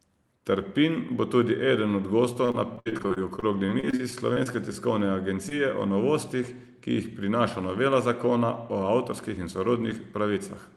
Trpin bo tudi eden od gostov na petkovi okrogli mizi Slovenske tiskovne agencije o novostih, ki jih prinaša novela Zakona o avtorskih in sorodnih pravicah.